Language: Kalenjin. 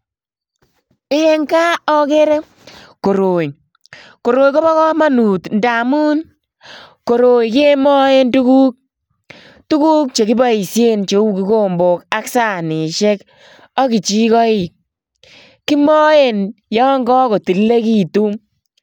Eng kaa agere koroi, koroi kobo kamanut ndamun koroi kemoen tuguk. Tuguk che kiboisien cheu kikombok ak sanisiek ak kichikoik. Kimoen yon kakotililekitun.